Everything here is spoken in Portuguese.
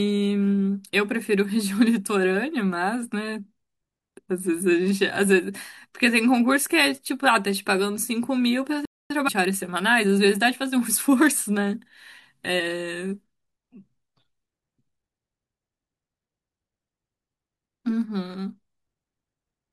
hum, eu prefiro região litorânea, mas, né, às vezes a gente, às vezes... Porque tem concurso que é, tipo, ah, tá te pagando cinco mil pra trabalhar 20 horas semanais, às vezes dá de fazer um esforço, né? É... Uhum.